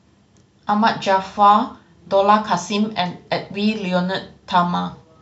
Ahmad Jaafar Dollah Kassim and Edwy Lyonet Talma